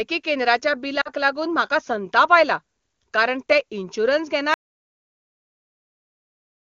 केंद्राच्या बिलाक लागून म्हाका संताप आयला, कारण ते इन्शुरन्स घेनात